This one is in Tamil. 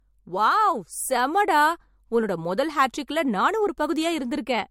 வாவ்! செம்ம டா. உன்னோட முதல் ஹாட்ரிக்குல நானும் ஒரு பகுதியா இருந்திருக்கேன்!